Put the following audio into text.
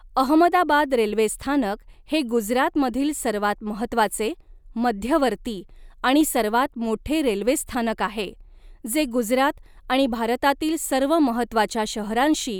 Ahmedabad railway स्थानक हे गुजरातमधील सर्वात महत्त्वाचे, मध्यवर्ती आणि सर्वात मोठे रेल्वे स्थानक आहे, जे गुजरात आणि भारतातील सर्व महत्त्वाच्या शहरांशी